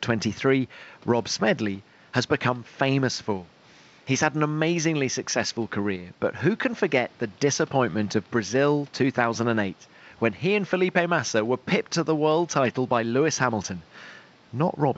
23, Rob Smedley, has become famous for. He's had an amazingly successful career, but who can forget the disappointment of Brazil 2008 when he and Felipe Massa were pipped to the world title by Lewis Hamilton? Not Rob,